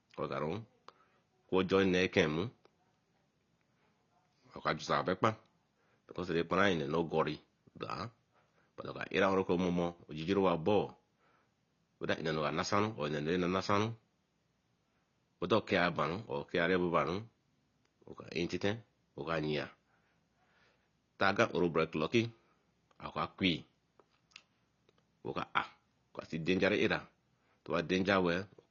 Ogarain wojo neẽ eken nmu okajusa beh ekpan because rah kparan inne ogori do an but oka era on ko mamo ejiri mo abor era enu ka nasaru or enu ranasaru odekie abanron okiere babanru oka intite oka yia, otar obere clocki aowe key qui ra oka are oka see danja ray era, danja weeh,